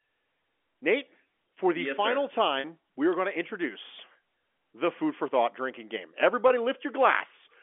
Nate, for the yes, final sir. time, we are going to introduce the food for thought drinking game. Everybody lift your glass.